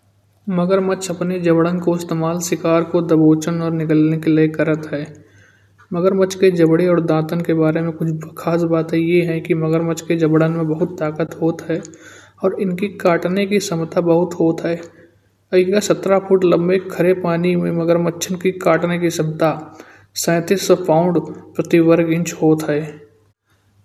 मगरमच्छ अपने जबड़ों को इस्तेमाल शिकार को दबोचन और निगलने के लिए करते हैं। मगरमच्छ के जबड़े और दांतों के बारे में कुछ खास बात यह है कि मगरमच्छ का जबड़ा बहुत ताकतवर होता है और इनके काटने की क्षमता बहुत होती है। इनका सत्रह फुट लंबे खारे पानी में मगरमच्छों के काटने की क्षमता तीन हज़ार सात सौ पाउण्ड प्रति वर्ग इंच होती है।